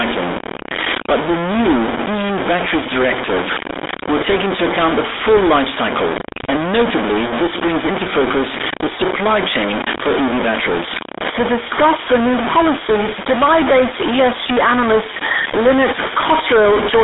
recycling. But the new EU Batteries Directive will take into account the full life cycle, and notably, this brings into focus the supply chain for EV batteries to discuss the new policies, Dubai based ESG analyst Lynette Cotterill